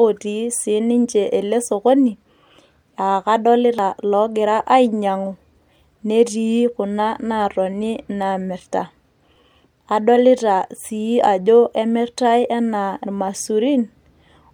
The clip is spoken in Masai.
otii siininche ele sokoni aa kadolita logira ainyiang'u netii kuna naatoni naamirrta adolita sii ajo emirrtay enaa ilmasurin